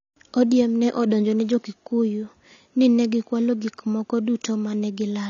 ODM ne odonjone jo-Kikuyu ni ne gikwalo gik moko duto ma ne gilalo.